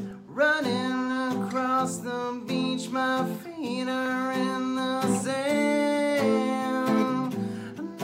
Running across the beach, my feet are in the sand. I